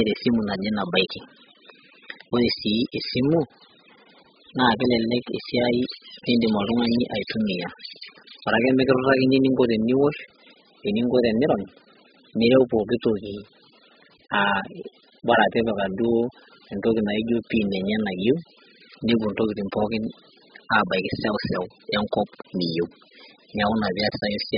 esimu naje nabaiki ore sii esimu naa kelelek esiai indim oltung'ani aitumiyia orake mikitutakini eninko teniwosh eninko tenirony nirew pokitoki aa bora tipika duo entoki naijio pin enye nayieu nepuo intokiting pookin abaiki seuseu enkop niyieu niaku ina peesitae esiai